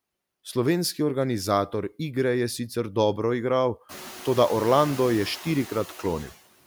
Slovenski organizator igre je sicer dobro igral, toda Orlando je štirikrat klonil.